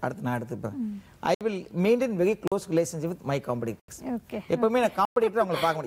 அடுத்து நான் எடுத்துப்பேன் I will maintain very close relationship with my competitors எப்பவுமே நான் காம்படிட்டர் அவங்களை பார்க்க முடியும்